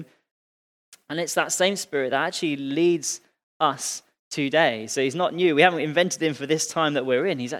And it's that same Spirit that actually leads us today. So he's not new. We haven't invented him for this time that we're in. He's